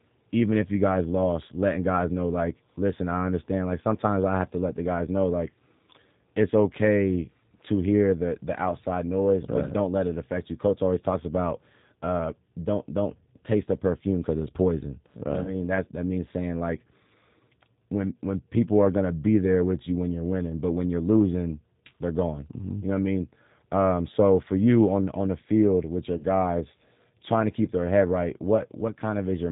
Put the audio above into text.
even if you guys lost, letting guys know like, listen, I understand. Like sometimes I have to let the guys know like, it's okay to hear the the outside noise, right. but don't let it affect you. Coach always talks about, uh, don't don't taste the perfume because it's poison. Right. You know I mean that's that means saying like, when when people are gonna be there with you when you're winning, but when you're losing, they're gone. Mm-hmm. You know what I mean? Um, so for you on on the field with your guys, trying to keep their head right, what what kind of is your